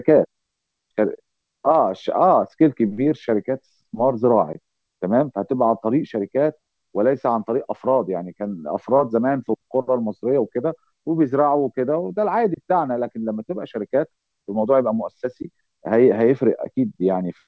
شركات اه ش... اه سكيل كبير شركات استثمار زراعي تمام فهتبقى عن طريق شركات وليس عن طريق افراد يعني كان افراد زمان في القرى المصريه وكده وبيزرعوا وكده وده العادي بتاعنا لكن لما تبقى شركات الموضوع يبقى مؤسسي هي... هيفرق اكيد يعني في